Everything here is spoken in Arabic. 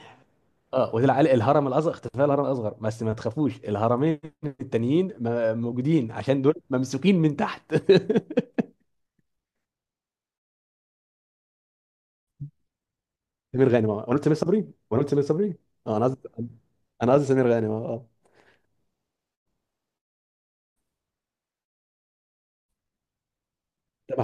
اه وطلع قال الهرم الاصغر اختفاء الهرم الاصغر بس ما تخافوش الهرمين التانيين م- موجودين عشان دول ممسوكين من تحت سمير غانم آه. وانا قلت سمير صبري وانا قلت سمير صبري اه انا قصدي انا قصدي سمير غانم اه آه.